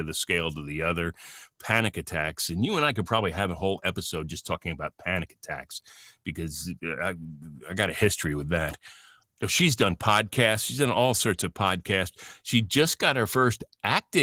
of the scale to the other, panic attacks. And you and I could probably have a whole episode just talking about panic attacks because uh, I, I got a history with that she's done podcasts. She's done all sorts of podcasts. She just got her first acting